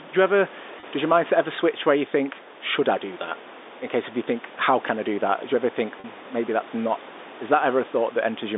you ever does your mindset ever switch where you think should I do that? In case if you think how can I do that? Do you ever think hmm, maybe that's not is that ever a thought that enters your